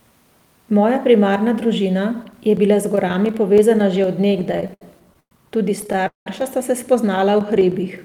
Moja primarna družina je bila z gorami povezana že od nekdaj, tudi starša sta se spoznala v hribih.